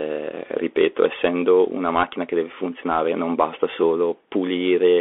eh, ripeto essendo una macchina che deve funzionare non basta solo pulire